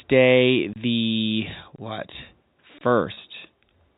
Wednesday the what? First